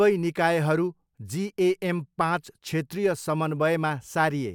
निकायहरू जिएएम पाँच क्षेत्रीय समन्वयमा सारिए।